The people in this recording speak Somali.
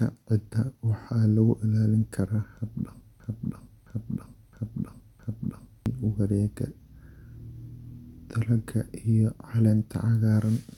ciidda waxa lagu ilaalin karaa hab-dhaqannada wareegga dalagga iyo caleenta cagaaran.